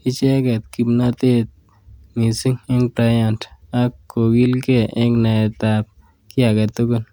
icheket kimnotete missing eng Bryant ak kokilgei. eng naet ab ki age tugul.